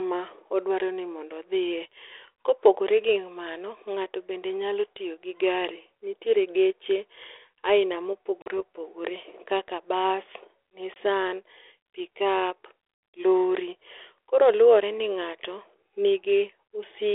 kama odwaro ni mondo odhiye. Kopogore gi ,mano, ng'ato bende nyalo tiyo gi gari, nitiere geche aila mopogore opogore, kaka ,bus, nissan, pick up, lorry. Koro luwore ni ng'ato nigi msigo